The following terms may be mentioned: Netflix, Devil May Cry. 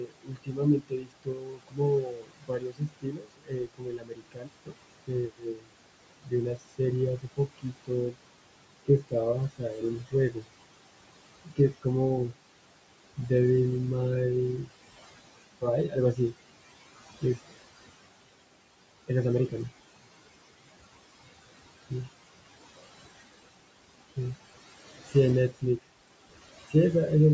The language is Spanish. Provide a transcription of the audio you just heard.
últimamente he visto como varios estilos, eh, como el americano. Eh, vi una serie hace poquito que estaba basada en un juego, que es como Devil May Cry, algo así. Es, esa es americana. Sí, sí. Sí, en Netflix. Sí, esa, esa es